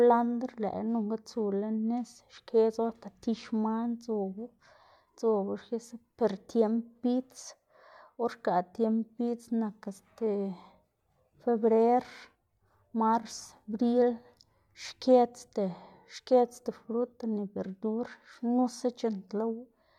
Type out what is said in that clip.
kwlandr lëꞌkga nonga tsu lën nis xkedzu axta tib xman dzobu, dzobu xkisa per tiemb bidz or xgaꞌ tiemb bidz nak este febrer, mars, bril, xkedzda, xkedzda fruta ni berdur, xnusa c̲h̲intlowu,